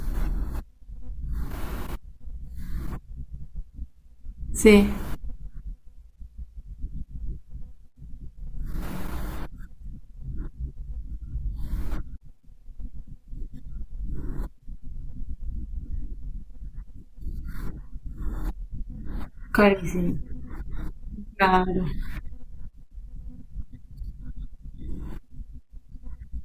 sí. Carísimo. Claro.